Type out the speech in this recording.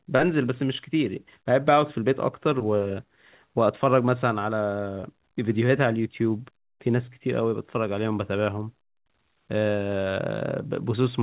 بنزل بس مش كتير بحب أقعد في البيت أكتر و... وأتفرج مثلا على فيديوهات على اليوتيوب في ناس كتير أوي بتفرج عليهم بتابعهم آه، ب- بثوث